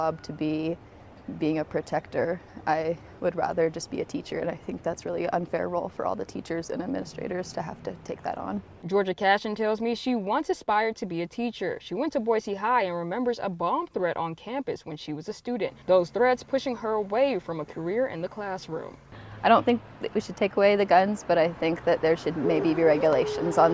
job to be being a protector. I would rather just be a teacher, and I think that's really an unfair role for all the teachers and administrators to have to take that on. Georgia Cashin tells me she once aspired to be a teacher. She went to Boise High and remembers a bomb threat on campus when she was a student, those threats pushing her away from a career in the classroom. I don't think we should take away the guns, but I think that there should maybe be regulations on